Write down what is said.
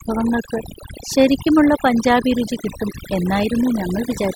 വിഭവങ്ങൾക്ക് ശരിക്കുമുള്ള പഞ്ചാബി രുചി കിട്ടും എന്നായിരുന്നു ഞങ്ങൾ വിചാരിച്ചത്.